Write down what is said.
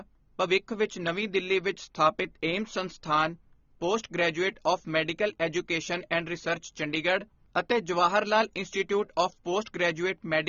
ਭਵਿੱਖ ਵਿੱਚ ਨਵੀਂ ਦਿੱਲੀ ਵਿੱਚ ਸਥਾਪਿਤ ਏਮਸ ਸੰਸਥਾਨ, post graduate of medical education and research, Chandigarh ਅਤੇ Jawahar Lal institute of postgraduate